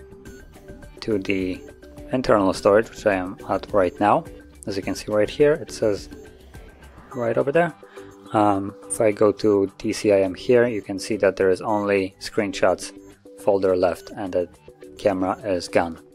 to the internal storage which I am at right now as you can see right here it says right over there um, if I go to DCIM here you can see that there is only screenshots folder left and that camera is gone.